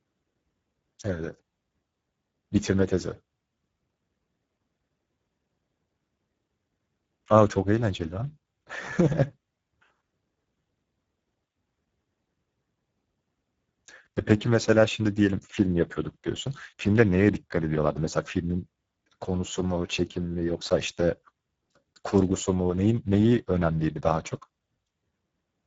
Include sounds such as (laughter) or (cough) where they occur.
Evet. evet. Bitirme tezi. Aa çok eğlenceli lan. (laughs) E peki mesela şimdi diyelim film yapıyorduk diyorsun. Filmde neye dikkat ediyorlardı? Mesela filmin konusu mu, çekim mi yoksa işte kurgusu mu? Neyin, neyi önemliydi daha çok?